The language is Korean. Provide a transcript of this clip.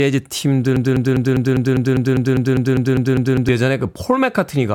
재즈 팀들도 예전에 그 폴 맥카트니가